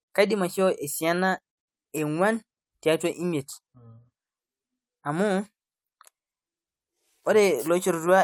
Kaidim esiana ee ong'uan tiatua emiet amu ore eloishoruata